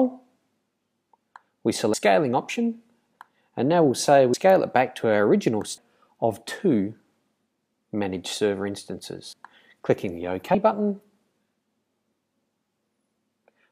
we select scaling option and now we'll say we scale it back to our original state of two managed server instances. Clicking the OK button,